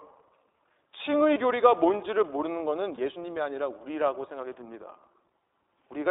칭의 교리가 뭔지를 모르는 것은 예수님이 아니라 우리라고 생각이 듭니다. 우리가